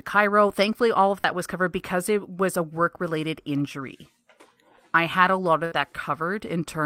chiro. Thankfully, all of that was covered because it was a work related injury. I had a lot of that covered in